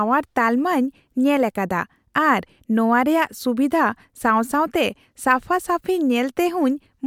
ᱥᱟᱶᱟᱨ ᱛᱟᱞᱢᱟᱧ ᱧᱮᱞ ᱟᱠᱟᱫᱟ ᱟᱨ ᱱᱚᱶᱟ ᱨᱮᱭᱟᱜ ᱥᱩᱵᱤᱫᱷᱟ ᱥᱟᱣᱥᱟᱣᱛᱮ ᱥᱟᱯᱷᱟᱼᱥᱟᱯᱷᱤ ᱧᱮᱞᱛᱮ ᱦᱚᱸᱧ